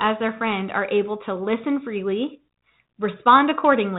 as their friend, are able to listen freely, respond accordingly,